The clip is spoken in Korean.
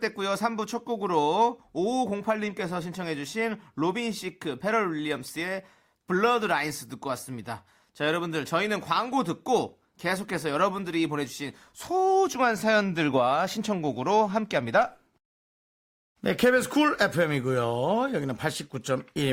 시작됐고요. 3부 첫 곡으로 5508님께서 신청해주신 로빈 시크, 페럴 윌리엄스의 블러드 라인스 듣고 왔습니다. 자, 여러분들 저희는 광고 듣고 계속해서 여러분들이 보내주신 소중한 사연들과 신청곡으로 함께합니다. 네, KBS 쿨 FM이고요. 여기는 89.1입니다.